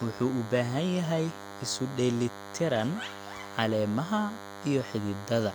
wuxuu u baahan yahay isu dheelli tiran caleemaha iyo xididdada.